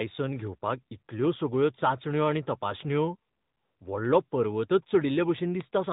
License घेवपाक इतल्यो सगळ्यो चांचण्यो आनी तपासण्यो? व्हडलो पर्वतच चडिल्लेभशेन दिसता